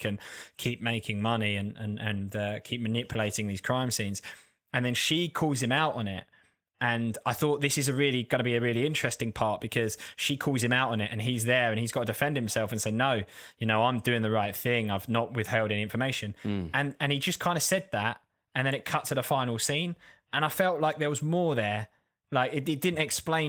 can keep making money and and and uh, keep manipulating these crime scenes, and then she calls him out on it and I thought this is a really going to be a really interesting part because she calls him out on it and he's there and he's got to defend himself and say, no, you know, I'm doing the right thing. I've not withheld any information. Mm. And, and he just kind of said that. And then it cut to the final scene. And I felt like there was more there. Like it, it didn't explain